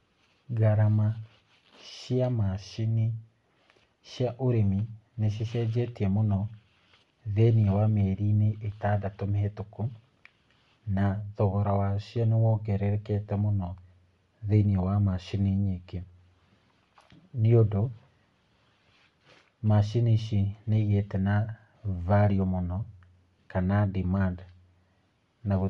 Ngarama cia macini cia ũrĩmi, nĩ cicenjetie mũno thĩiniĩ wa mĩeri ĩtandatũ mĩhũtũku, na thogora wacio nĩ wongererekete mũno thĩiniĩ wa macini nyingĩ, nĩ ũndũ macini ici nĩ igĩte na value mũno kana demand, na